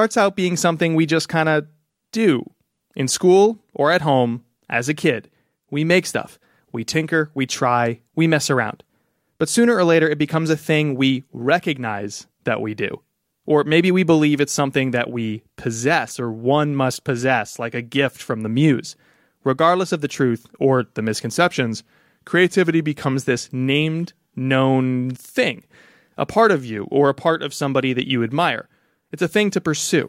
starts out being something we just kind of do in school or at home as a kid. We make stuff, we tinker, we try, we mess around. But sooner or later, it becomes a thing we recognize that we do. Or maybe we believe it's something that we possess or one must possess, like a gift from the muse. Regardless of the truth or the misconceptions, creativity becomes this named, known thing a part of you or a part of somebody that you admire. It's a thing to pursue.